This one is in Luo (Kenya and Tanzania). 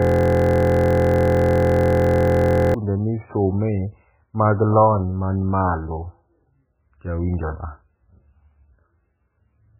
lwedo, skunde misome mag lony man malo. Jawinjo na.